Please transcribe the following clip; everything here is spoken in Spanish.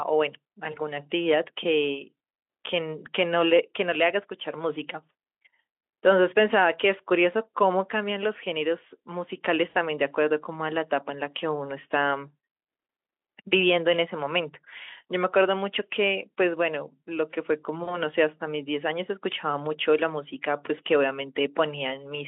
o bueno, alguna actividad que, que, que no le, que no le haga escuchar música. Entonces pensaba que es curioso cómo cambian los géneros musicales también de acuerdo como a la etapa en la que uno está viviendo en ese momento. Yo me acuerdo mucho que, pues bueno, lo que fue como, no sé, hasta mis 10 años escuchaba mucho la música, pues que obviamente ponían mis